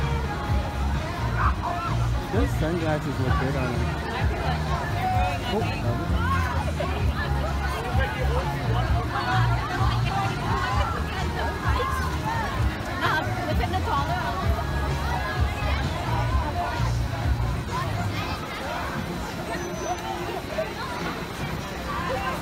Those sunglasses look good on him. Oh,